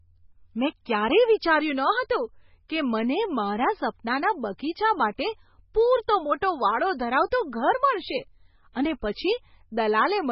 મેં ક્યારેય વિચાર્યું નહોતું કે મને મારા સપનાના બગીચા માટે પૂરતો મોટો વાડો ધરાવતું ઘર મળશે, અને પછી દલાલે